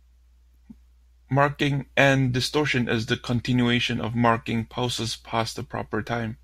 Marking end distortion is the continuation of marking pulses past the proper time.